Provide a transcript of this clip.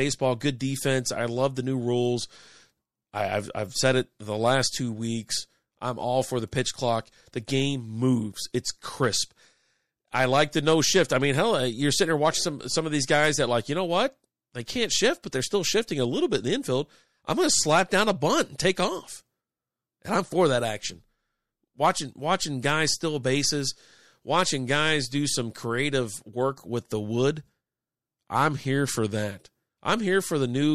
baseball, good defense. I love the new rules. I, have I've said it the last two weeks I'm all for the pitch clock. The game moves. It's crisp. I like the no shift. I mean, hell, uh, you're sitting there watching some some of these guys that like, you know what? They can't shift, but they're still shifting a little bit in the infield. I'm going to slap down a bunt and take off. And I'm for that action. Watching watching guys steal bases, watching guys do some creative work with the wood. I'm here for that. I'm here for the new